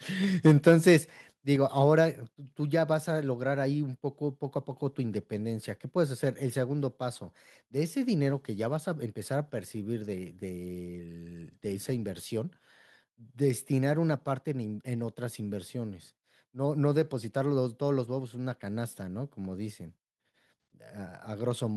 Entonces, digo, ahora tú ya vas a lograr ahí un poco, poco a poco tu independencia. ¿Qué puedes hacer? El segundo paso, de ese dinero que ya vas a empezar a percibir de, del- de esa inversión, destinar una parte en, in- en otras inversiones. No, no depositar los- todos los huevos en una canasta, ¿no? Como dicen, a a grosso